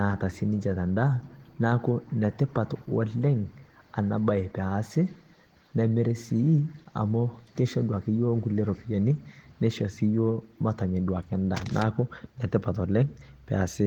naata sininche tendaa, neeku enetipat woleng ena baye peesi, nemiri sii amu keishu duakeyiok kulie ropiyiani, nisho sii yiok maitamelok endaa neeku enetipat oleng' pee easi